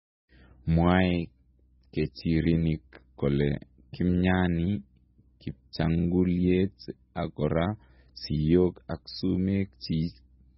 Mwae pkerichinik kole kimnyanii kibchangulyeet ako koraa siyook ak sumeek chik